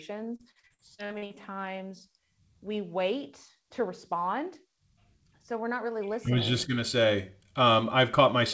so many times we wait to respond so we're not really listening i was just going to say um, i've caught myself